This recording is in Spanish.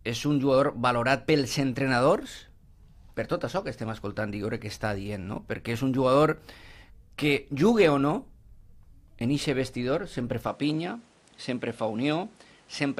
Es un jugador valorat pels entrenadores... per tot això que estem escoltant i veure què està dient, no? Perquè és un jugador que jugue o no, en ixe vestidor sempre fa pinya, sempre fa unió, sempre